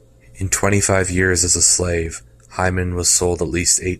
In twenty-five years as a slave, Hyman was sold at least eight